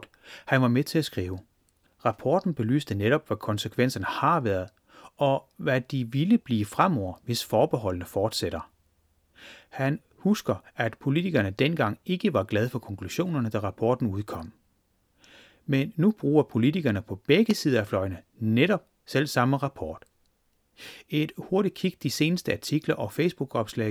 han var med til at skrive. Rapporten belyste netop, hvad konsekvenserne har været, og hvad de ville blive fremover, hvis forbeholdene fortsætter. Han husker, at politikerne dengang ikke var glade for konklusionerne, da rapporten udkom. Men nu bruger politikerne på begge sider af fløjene netop selv samme rapport. Et hurtigt kig de seneste artikler og Facebook-opslag